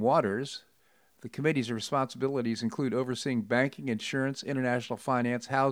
Waters. The committee's responsibilities include overseeing banking, insurance, international finance, housing,